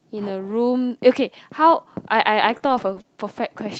in a room okay how I I though of a perfect question